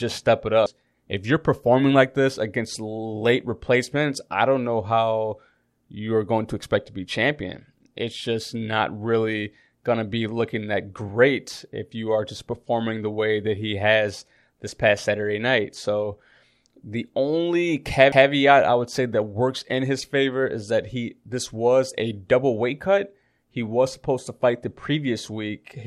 just step it up if you're performing like this against late replacements, I don't know how you're going to expect to be champion. It's just not really going to be looking that great if you are just performing the way that he has this past Saturday night. So the only caveat I would say that works in his favor is that he this was a double weight cut. He was supposed to fight the previous week.